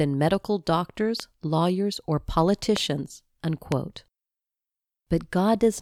than medical doctors, lawyers, or politicians. Unquote. But God does